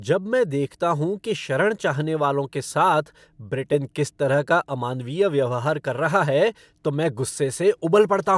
जब मैं देखता हूँ कि शरण चाहने वालों के साथ ब्रिटेन किस तरह का अमानवीय व्यवहार कर रहा है तो मैं गुस्से से उबल पड़ता